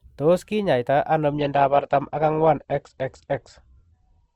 Tos kinyaitaa anoo miondoop artam ak angwan XXX?